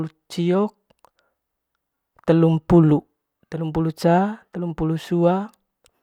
ciok telumpulu telumpulu ca telumpulu sua